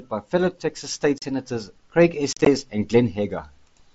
by fellow Texas state senators Craig Estes and Glenn Hegar.